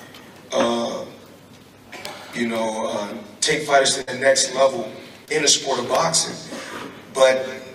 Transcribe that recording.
uh, you know, uh, take fighters to that next level in the sport of boxing. But